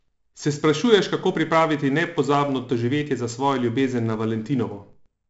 Se sprašuješ, kako pripraviti nepozabno doživetje za svojo ljubezen na Valentinovo?